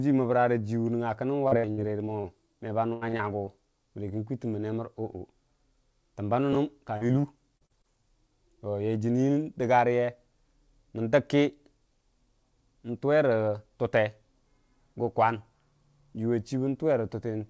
məbrarə ji nən warə mo me ba nəngnga nyagu bərkə kytənba nemərəng təmba nən ka yullu, yai jənni dəgga rəye dəgga kə juwe rətute